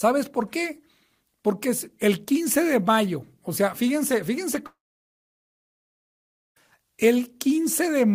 ¿Sabes por qué? Porque es el 15 de mayo, o sea, fíjense, fíjense El 15 de